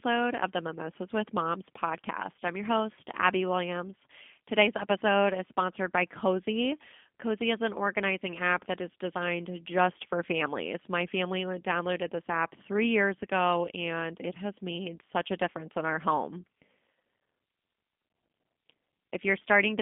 episode of the Mimosas with Moms podcast. I'm your host, Abby Williams. Today's episode is sponsored by Cozi. Cozi is an organizing app that is designed just for families. My family downloaded this app three years ago and it has made such a difference in our home. If you're starting to